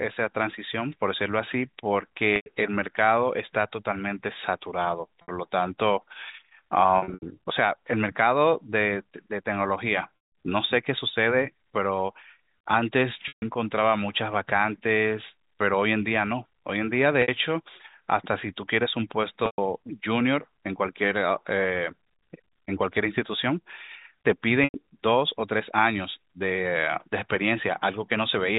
esa transición, por decirlo así, porque el mercado está totalmente saturado. Por lo tanto, Um, o sea, el mercado de, de tecnología. No sé qué sucede, pero antes yo encontraba muchas vacantes, pero hoy en día no. Hoy en día, de hecho, hasta si tú quieres un puesto junior en cualquier, ah, eh, en cualquier institución, te piden dos o tres años de, de experiencia, algo que no se veía.